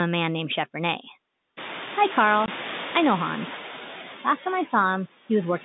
a man named Chef Rene. Hi, Carl. I know Hans. Last time I saw him, he was working